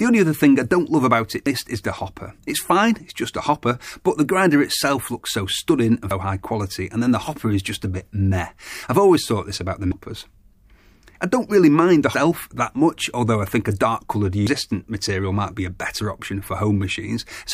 The only other thing I don't love about it, honest, is the hopper. It's fine, it's just a hopper, but the grinder itself looks so stunning and so high quality, and then the hopper is just a bit meh. I've always thought this about the hoppers. I don't really mind the itself that much, although I think a dark coloured UV resistant material might be a better option for home machines, as